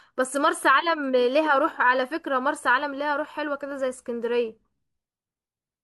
بس مرسى علم ليها روح على فكرة مرسى علم ليها روح حلوة كده زي اسكندرية